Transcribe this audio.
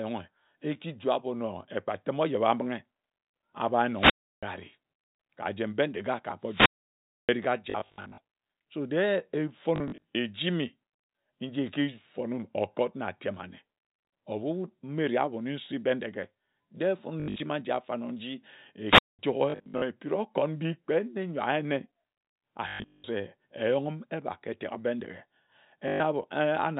ayoghe ekijoer abor nor ekpatim ojebambinghi abanor areh kajen Bendeghe akapor erika aja afanor so de efomin ejimi nji efonin okod na atema anne obuwud mme ede abone nsi Bendeghe de efone ejima njia afanor nji ekihjoer na ekid okod mbi kpe ene nne ayina aktor se eyongim eba ka eteke Bendeghe, eneabor eehe